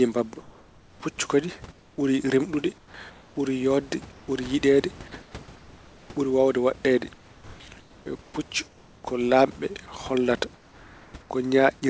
mbabba. Puccu kadi ɓuri rimɗude, ɓuri yooɗde, ɓuri yiɗeede, ɓuri waawde waɗɗeede. Puccu ko laamɓe hollata, ko ñaaƴirte.